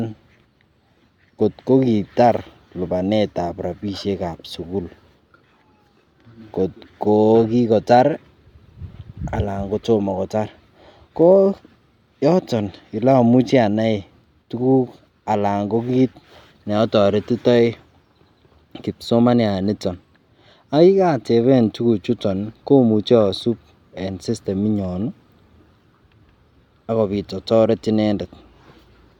kot kogitaar lubaneet ab rabishek ab sugul kot koo kigotaar iih alan kotom kotaar, koo yoton olomuche anai tuguk alaan ko kiit oleotoretitoi kipsomaniat initon, ak yegateben tuguk chuton iih ko omuche asuub en system inyoon ak kobiit otoret inendet.